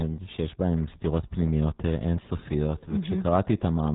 שיש בהם סתירות פנימיות אינסופיות, וכשקראתי את המאמר